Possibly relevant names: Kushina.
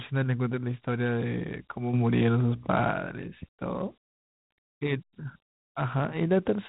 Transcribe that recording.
Kushina le cuenta la historia de cómo murieron sus padres y todo. Ajá, y la tercera,